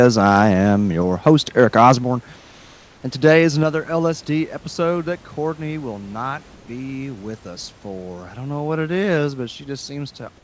I am your host, Eric Osborne. And today is another LSD episode that Courtney will not be with us for. I don't know what it is, but she just seems to